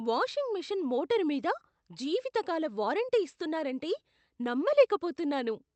Washing machine motor మీద జీవితకాల warranty ఇస్తున్నారంటే నమ్మలేకపోతున్నాను.